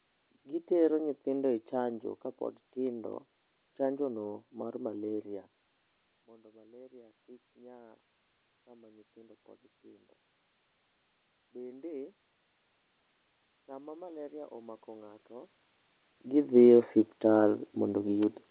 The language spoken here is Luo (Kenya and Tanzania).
gi tero nyithindo e chanjo kapod tindo. Chanjo no mar maleria mondo maleria kik nyaa sama nyithindo pod tindo. Bende sama maleria omako ng'ato, gi dhie osiptal mondo gi yud